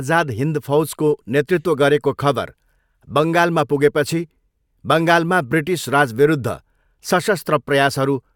आजाद हिन्द फौजको नेतृत्व गरेको खबर बङ्गालमा पुगेपछि बङ्गालमा ब्रिटिस राजविरुद्ध सशस्त्र प्रयासहरू